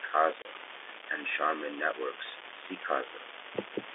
Kazaa and Sharman Networks, see Kazaa.